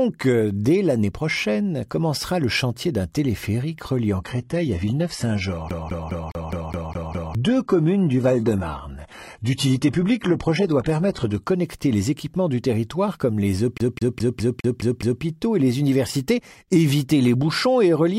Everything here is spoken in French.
donc que dès l'année prochaine commencera le chantier d'un téléphérique reliant Créteil à Villeneuve-Saint-Georges, deux communes du Val-de-Marne. D'utilité publique, le projet doit permettre de connecter les équipements du territoire comme les hôpitaux et les universités, éviter les bouchons et relier